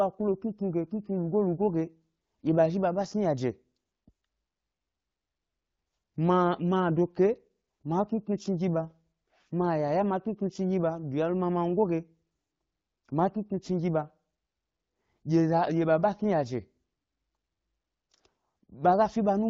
ba ku lo tnutnu lugoyi-lugoyi ge dye ɓa zhi ɓa ɓa sni yaje, mi a mi adokeyi ma tnutnu chni gi ɓa, mi ayaya ma tnutnun chni gi ɓa, duya lo mia mngo ge, ma tnutnu chni gi ɓa, ɗye ɓa ɓa sni yaje, ɓa ga fi ɓa nu